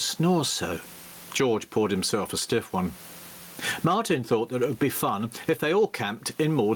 snores so. George poured himself a stiff one. Martin thought that it would be fun if they all camped in Maud's